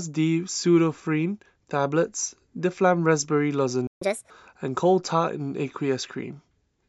D Pseudoephrine Tablets Difflam Raspberry Lozenges and Coal Tar in Aqueous Cream